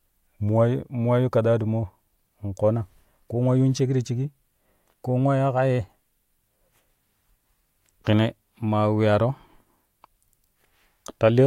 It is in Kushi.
mo wa yu mo wa yu kazaa ti mo in koona koo mo wa yuun shek ti shigi koo wa ya ka yee kine maa weyaro ta liƙo